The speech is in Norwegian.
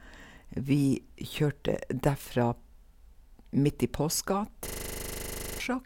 Vi kjørte derfra midt i påska, Karasjok.